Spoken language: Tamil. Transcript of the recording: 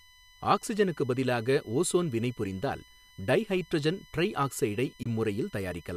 ஆக்ஸிஜனுக்கு பதிலாக ஓசோன் வினைபுரிந்தால் டைஹைட்ரஜன் ட்ரைஆக்சைடை இம்முறையில் தயாரிக்கலாம்.